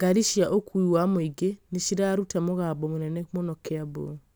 Ngari cia ũkuui wa mũingĩ nĩ cirarũta mũgambo mũnene mũno Kiambu